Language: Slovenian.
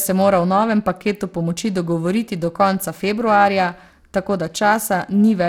se mora o novem paketu pomoči dogovoriti do konca februarja, tako da časa ni